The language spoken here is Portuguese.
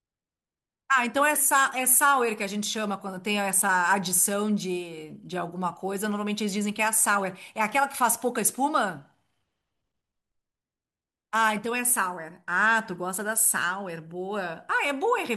Ah, então é, sa é sour que a gente chama quando tem essa adição de, de alguma coisa. Normalmente eles dizem que é a sour. É aquela que faz pouca espuma? Ah, então é sour. Ah, tu gosta da sour. Boa. Ah, é boa, é